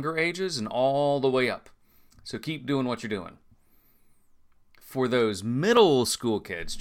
ages and all the way up. So keep doing what you're doing. For those middle school kids,